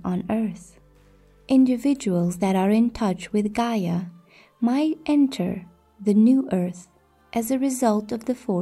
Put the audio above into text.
on Earth individuals that are in touch with Gaia might enter the new Earth as a result of the